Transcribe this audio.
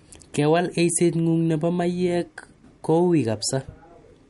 Kewal eiseng'ung' nebo maiyek koui kapsa.